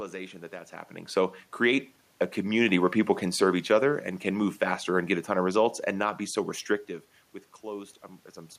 realization that that's happening. So create a community where people can serve each other and can move faster and get a ton of results and not be so restrictive with closed um, as i'm